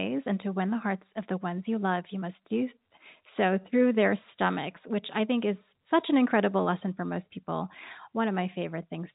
ways, and to win the hearts of the ones you love, you must do so through their stomachs, which I think is such an incredible lesson for most people. One of my favorite things